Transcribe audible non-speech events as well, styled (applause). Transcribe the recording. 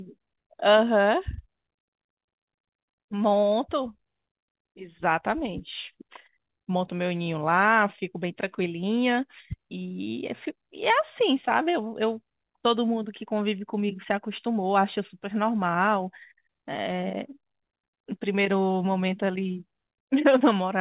aham, monto. Exatamente. Monto meu ninho lá, fico bem tranquilinha. E é, fi- e é assim, sabe? Eu, eu- todo mundo que convive comigo se acostumou, acha super normal. É, no primeiro momento ali, (laughs) meu namorado